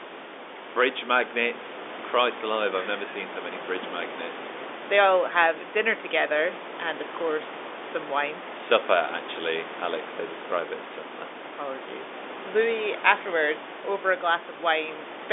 fridge magnets Christ alive, I've never seen so many fridge magnets. They all have dinner together and, of course, some wine. Supper, actually. Alex, they describe it as supper. Apologies. Louis, afterwards, over a glass of wine,